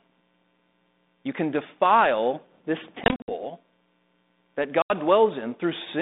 You can defile this temple that God dwells in through sin.